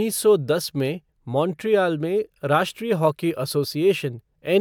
सौ दस में, मॉन्ट्रियल में राष्ट्रीय हॉकी एसोसिएशन,